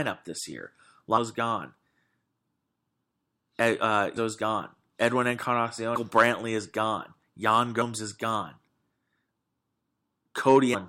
this year. Lonnie is gone uh, is gone. Edwin Encarnacion Brantley is gone. Yan Gomes is gone. Cody Allen,